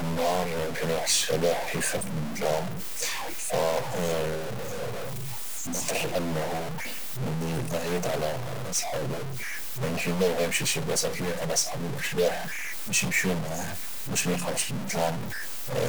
النهار كان واحد الشبح كيخاف من الظلام فضطر انه يعيط على صحابو يعني فينما بغا يمشي لشي بلاصة كيعيط على صحابو الأشباح باش امشيو معه باش ميخافش من الظلام